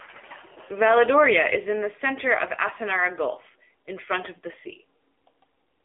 Valledoria is in the center of Asinara gulf, in front of the sea.